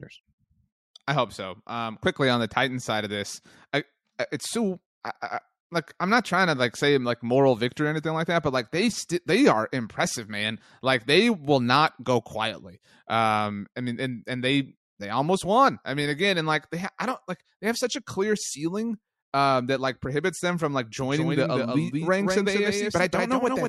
I hope so. Um, quickly on the Titans side of this, I, it's so I, like I'm not trying to like say like moral victory or anything like that, but like they st- they are impressive, man. Like they will not go quietly. Um, I mean, and and they they almost won. I mean, again, and like they ha- I don't like they have such a clear ceiling um, that like prohibits them from like joining the elite ranks of the AFC. But I don't know what that